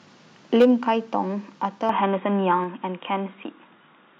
Lim Kay Tong Arthur Henderson Young and Ken Seet